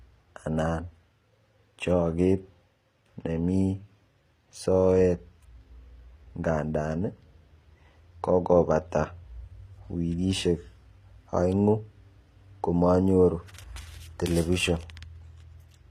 anan choket nemii soet ngandan nii kokopata wikishek oengu komonyoru television